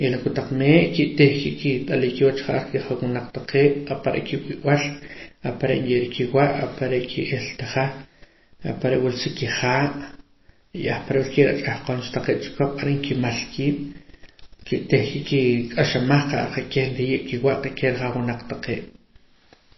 y la kotaq mee' kitihka kit'alii kiwach ja'ar kijawinaq taqee' apare' kiwii'b'al apare' nye'ra kiwa' apare' ki'iiltaja apare' wula sa kihaa' y ahpare' wilkee' la ch'ahqon cha taqee' chikop are' nkimal kiib' kitihka nkik'axamaj qa' ja'ar keh nriye' kiwa' qa'keh rijawinaq taqee'